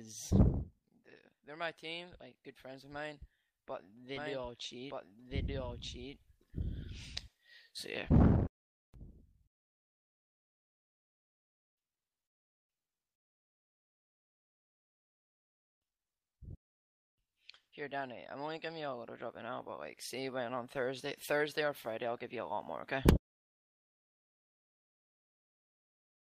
they're my team, like good friends of mine, but they do all cheat. So yeah. here, Danny, I'm only giving you a little drop now, but like, see when on Thursday, Thursday or Friday, I'll give you a lot more, okay?